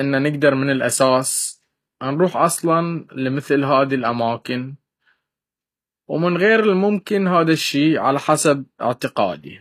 انه نقدر من الأساس نروح اصلا لمثل هذي الاماكن ومن غير الممكن هدا الشي على حسب اعتقادي